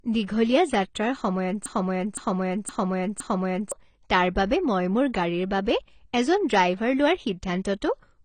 দীঘলীয়া যাত্ৰাৰ সময়ত তাৰ বাবে মই মোৰ গাড়ীৰ বাবে এজন ড্ৰাইভাৰ লোৱাৰ সিদ্ধান্তটো